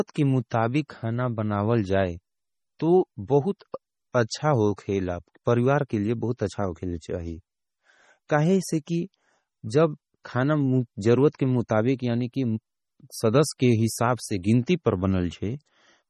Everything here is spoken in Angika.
के मुताविक खाना बनावल जाए, तो बहुत अच्छा हो खेला, परिवार के लिए बहुत अच्छा हो खेल जाए। कहें से कि जब खाना जरुवत के मुताविक, यानि कि सदस के हिसाबसे गिंती पर बनल जाए,